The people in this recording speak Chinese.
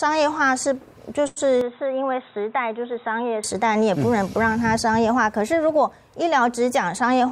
商业化是，就是是因为时代就是商业时代，你也不能不让它商业化。可是如果医疗只讲商业